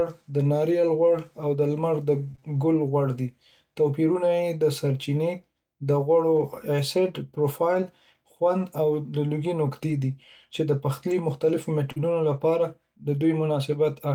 د ناریل غوړ، او د لمر ګل غوړ دي. توپیرونه یې د سرچینې، د غوړ اسید پروفایل، خوند، او د لوګي نقطه کې دي، چې د پخلي مختلفو میتودونو لپاره د دوی مناسبیت